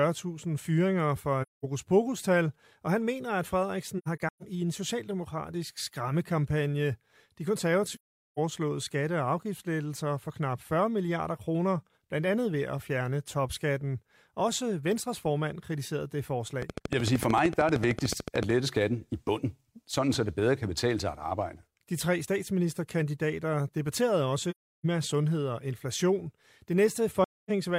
40.000 fyringer for hokus pokus-tal, og han mener, at Frederiksen har gang i en socialdemokratisk skræmmekampagne. De konservative foreslået skatte- og afgiftslettelser for knap 40 milliarder kroner, blandt andet ved at fjerne topskatten. Også Venstres formand kritiserede det forslag. Jeg vil sige, for mig der er det vigtigst at lette skatten i bunden, sådan så det bedre kan betale sig at arbejde. De tre statsministerkandidater debatterede også klima, sundhed og inflation. Det næste folketingsvalg